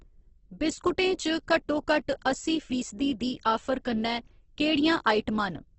बिस्कुटें च घट्टोघट्ट अस्सी फीसदी दी आफर कन्नै केह्‌ड़ियां आइटमां न?